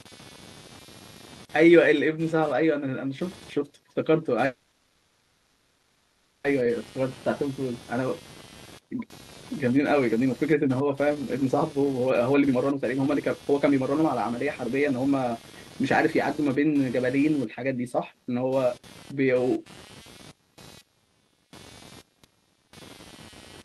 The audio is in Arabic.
ايوه الابن صعب ايوه انا انا شفته شفته افتكرته ايوه ايوه افتكرته بتاع توم كروز انا جامدين قوي جامدين وفكره ان هو فاهم ابن صاحبه وهو هو اللي بيمرنه تقريبا هم اللي كان هو كان بيمرنهم على عمليه حربيه ان هم مش عارف يعدوا ما بين جبلين والحاجات دي صح ان هو بيو...